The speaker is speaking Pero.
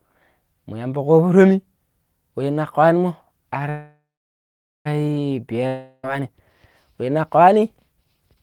mu yamba koovo tom we reni ka yuani mukar biyekwa wanim, we kwali